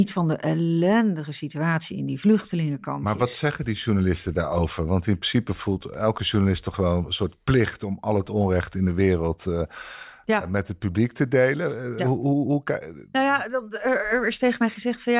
Niet van de ellendige situatie in die vluchtelingenkampen. Maar wat zeggen die journalisten daarover? Want in principe voelt elk elke journalist toch wel een soort plicht om al het onrecht in de wereld eh, eh, met het publiek te delen. Eh, hoe, Nou ja, er, is tegen mij gezegd van